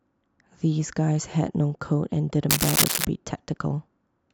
these guys had no code and didn't bother to be tactical